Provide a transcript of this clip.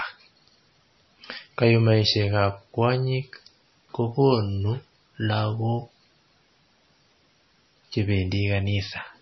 kayumaishekab kwonyik kokonu lagok chependi kabisa